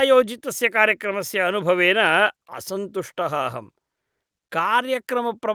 दुरायोजितस्य कार्यक्रमस्य अनुभवेन असन्तुष्टः अहं, कार्यक्रमप्रबन्धकाय